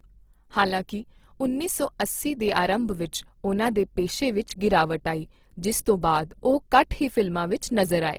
ਹਾਲਾਂਕਿ, ਉੱਨੀ ਸੌ ਅੱਸੀ ਦੇ ਅਰੰਭ ਵਿੱਚ ਉਹਨਾਂ ਦੇ ਪੇਸ਼ੇ ਵਿੱਚ ਗਿਰਾਵਟ ਆਈ, ਜਿਸ ਤੋਂ ਬਾਅਦ ਉਹ ਘੱਟ ਹੀ ਫ਼ਿਲਮਾਂ ਵਿੱਚ ਨਜ਼ਰ ਆਏ।